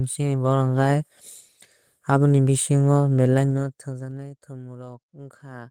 bisingo borok rok hingkhai aboni bisingo belai no thwnjaknai thwnmung rok ongkha